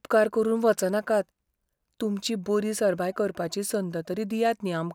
उपकार करून वचनाकात, तुमची बरी सरबाय करपाची संद तरी दियात न्ही